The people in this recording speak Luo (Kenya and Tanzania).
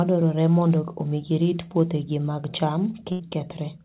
madwarore mondo omi girit puothegi mag cham kik kethre.